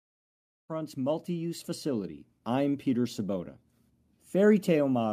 waterfront's multi use facility. I'm Peter Sobota. Fairy tale